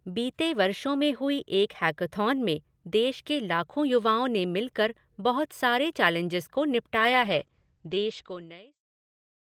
बीते वर्षों में हुई एक हैकॉथॉन में देश के लाखों युवाओं ने मिलकर बहुत सारे चैलेंजेज़ को निपटाया है, देश को नए सोल्युशन दिए